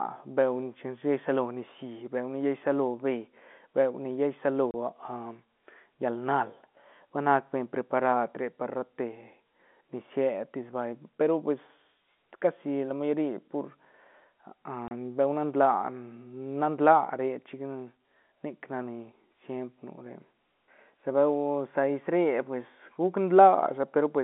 laa beu chin- chin rsalo nicií beu ni yai salo bee beu ni yai salo llal nal ba nac beñ preparad re par ra te ni ciet tis vay pe ru pues casi la mayori pur beu nan laa nan laa re chic a ne nic nac ni siempr nu re sa beu sa is re pues guc nlaa sa pe ru pues